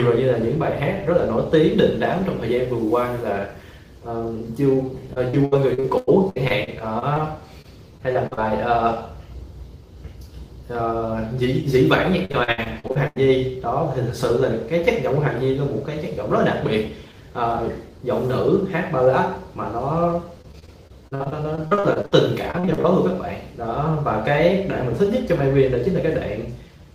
rồi như là những bài hát rất là nổi tiếng đình đám trong thời gian vừa qua như là uh, chưa uh, chưa quên người yêu cũ chẳng hạn uh, hay là bài uh, uh, dĩ, dĩ vãng nhạc nhòa của Hà Nhi đó thì thật sự là cái chất giọng của Hà Nhi nó một cái chất giọng rất đặc biệt uh, giọng nữ hát ballad mà nó nó, nó nó rất là tình cảm ở trong đó luôn các bạn đó và cái đoạn mình thích nhất trong MV đó chính là cái đoạn